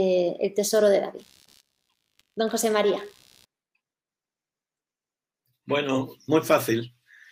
eh, El Tesoro de David. Don José María. Bueno, muy fácil.